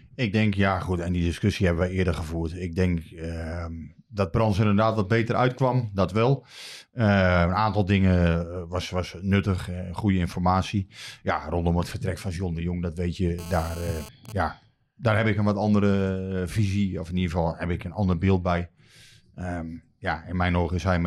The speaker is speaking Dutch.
Ik denk, ja goed, en die discussie hebben we eerder gevoerd. Ik denk, ehm, dat Brands inderdaad wat beter uitkwam, dat wel. Eh, een aantal dingen eh, was, was nuttig, goede informatie. Ja, rondom het vertrek van John de Jong, dat weet je, daar, eh, ja, daar heb ik een wat andere visie, of in ieder geval heb ik een ander beeld bij. Ehm, ja, in mijn ogen is hij met